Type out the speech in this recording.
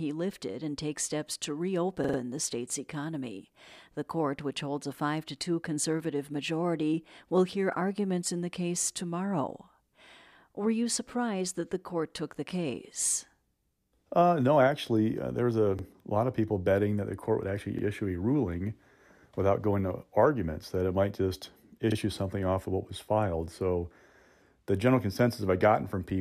he lift it and take steps to reopen the state's economy. The court, which holds a 5 to 2 conservative majority, will hear arguments in the case tomorrow. Were you surprised that the court took the case? Uh, no, actually, uh, there was a lot of people betting that the court would actually issue a ruling without going to arguments, that it might just issue something off of what was filed. So the general consensus I've gotten from people